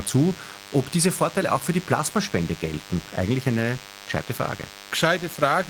zu, ob diese Vorteile auch für die Plasmaspende gelten. Eigentlich eine gescheite Frage. Gescheite Frage,